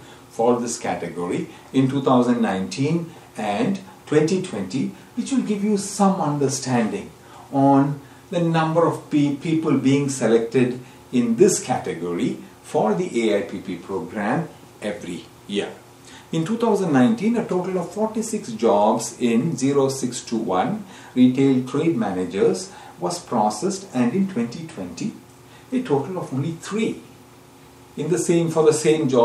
for this category in 2019 and 2020 which will give you some understanding on the number of people being selected in this category for the AIPP program every year. In 2019, a total of 46 jobs in 0621 retail trade managers was processed and in 2020, a total of only three in the same for the same job